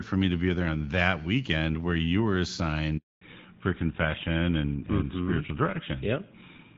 for me to be there on that weekend where you were assigned for confession and, and mm-hmm. spiritual direction. Yep.